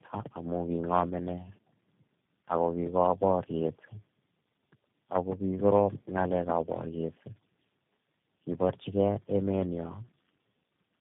amu king'am ine ako kipa poryet ako kikorom eng' ng'alek ap poryet. Kiparchigei emenyo